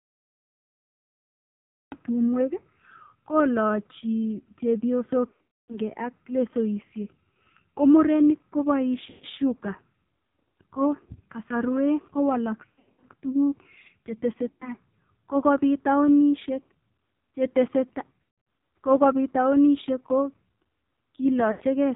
kolachi chepyosok kitenge ak lesoisiek. Ko murenik koboisien shuka. Ko kasarwek kowalakse ak tuguk cheteseta. Kokobit taonisiek cheteseta. Kokobit taonisiek oo kilacheke